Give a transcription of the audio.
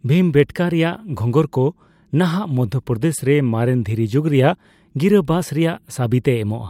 ᱵᱷᱤᱢᱵᱮᱴᱠᱟ ᱨᱮᱭᱟᱜ ᱜᱷᱚᱸᱜᱚᱨ ᱠᱚ ᱱᱟᱦᱟᱜ ᱢᱚᱫᱷᱚᱯᱨᱚᱫᱮᱥ ᱨᱮ ᱢᱟᱨᱮᱱ ᱫᱷᱤᱨᱤᱡᱩᱜ ᱨᱮᱭᱟᱜ ᱜᱤᱨᱟᱹᱵᱟᱥ ᱨᱮᱭᱟᱜ ᱥᱟᱹᱵᱤᱫ ᱮ ᱮᱢᱚᱜᱼᱟ